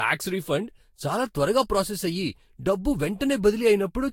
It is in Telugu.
టాక్స్ రిఫండ్ చాలా త్వరగా ప్రాసెస్ అయి, డబ్బు వెంటనే బదిలీ అయినప్పుడు